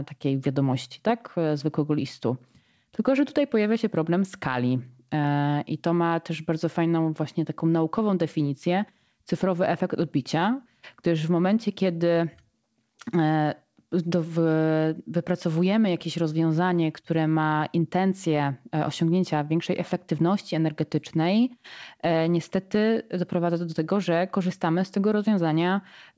takiej wiadomości, tak, zwykłego listu. Tylko, że tutaj pojawia się problem skali. E, I to ma też bardzo fajną, właśnie taką naukową definicję cyfrowy efekt odbicia, gdyż w momencie, kiedy e, do, wypracowujemy jakieś rozwiązanie, które ma intencję e, osiągnięcia większej efektywności energetycznej, e, niestety doprowadza to do tego, że korzystamy z tego rozwiązania